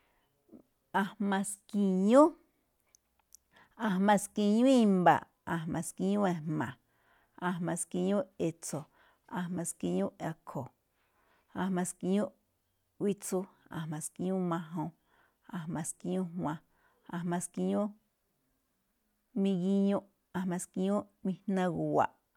a̱jma̱ ski̱ñú, a̱jma̱ ski̱ñú i̱mba̱, a̱jma̱ ski̱ñú e̱jma̱, a̱jma̱ ski̱ñú e̱tso̱, a̱jma̱ ski̱ñú akho̱, a̱jma̱ ski̱ñú witsu, a̱jma̱ ski̱ñú majuun, a̱jma̱ ski̱ñú juaan, a̱jma̱ ski̱ñú migiñuuꞌ, a̱jma̱ ski̱ñú mijna gu̱wa̱ꞌ,